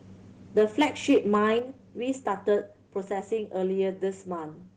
the flagship mine restarted processing earlier this month